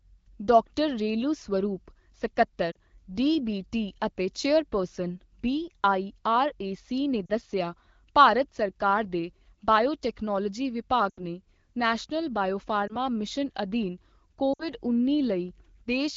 doctor Renu Swarup, ਸਕੱਤਰ, DBT ਅਤੇ chairperson, BIRAC ਨੇ ਦੱਸਿਆ, ਭਾਰਤ ਸਰਕਾਰ ਦੇ ਬਾਇਓਟੈਕਨੋਲੋਜੀ ਵਿਭਾਗ ਨੇ ਨੈਸ਼ਨਲ ਬਾਇਓਫ਼ਾਰਮਾ ਮਿਸ਼ਨ ਅਧੀਨ ਕੋਵਿਡ ਉੱਨੀ ਲਈ ਦੇਸ਼